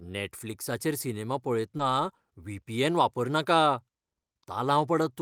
नॅटफ्लिक्साचेर cinema पळयतना VPN वापरनाका. तालांव पडत